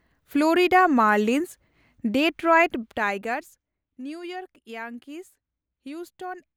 Florida Marlins, Detroit Tigers, New York Yankees, Heuston